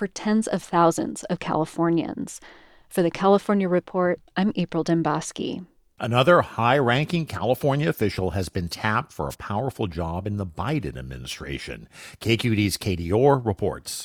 tens of thousands of Californians. For the California Report, I'm April Dembosky. Another high ranking California official has been tapped for a powerful job in the Biden administration. KQED's Katie Orr reports.